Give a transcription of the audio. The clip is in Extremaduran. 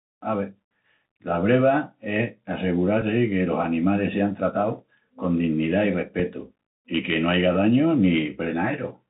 ave.... La breva es assegural-si que los animalis sean trataus con dinidá i respetu, i que no aiga dañu ni penaeru.